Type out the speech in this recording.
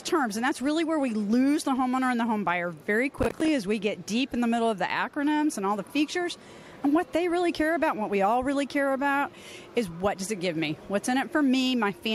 terms, and that's really where we lose the homeowner and the home buyer very quickly as we get deep in the middle of the acronyms and all the features and what they really care about, what we all really care about, is what does it give me? What's in it for me, my family,